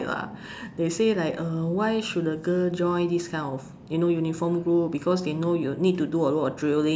lah they say like err why should a girl join this kind of you know uniform group because they know you need to do a lot of drilling